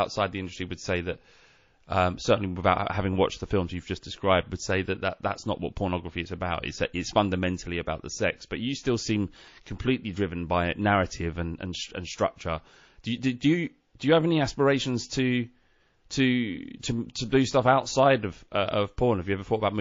outside the industry would say that um, certainly without having watched the films you've just described, would say that, that that's not what pornography is about. It's it's fundamentally about the sex, but you still seem completely driven by narrative and and, and structure. Do you, do, do you do you have any aspirations to to to to do stuff outside of uh, of porn? Have you ever thought about